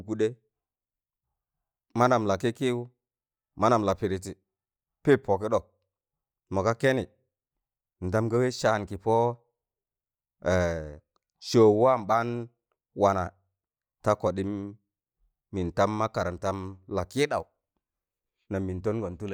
kụ-kụdẹ, manam la kị-kịwụ, manam la pịdịtị pịp pọkị ɗọk mọga kẹnị ndam ga wẹ saan kị pọ sọọụ waam ɓaan wana ta kọɗịm mịn tam makarantam la kịịɗaụ nam mịn tọngọn tụlẹịị